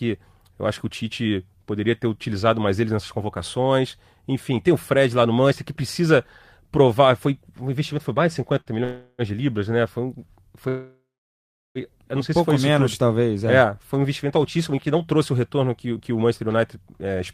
que eu acho que o Tite poderia ter utilizado mais ele nessas convocações. Enfim, tem o Fred lá no Manchester que precisa provar, foi o investimento foi mais de 50 milhões de libras, né? Foi foi, eu não um sei pouco se foi menos, talvez, é. é. foi um investimento altíssimo e que não trouxe o retorno que, que o Manchester United é,